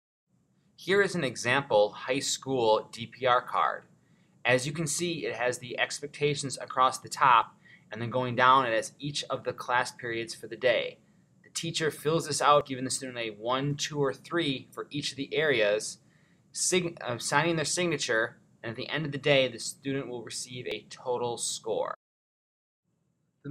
Here is an example high school DPR card. As you can see, it has the expectations across the top and then going down it has each of the class periods for the day. The teacher fills this out, giving the student a 1, 2, or 3 for each of the areas, sign uh, signing their signature, and at the end of the day, the student will receive a total score. The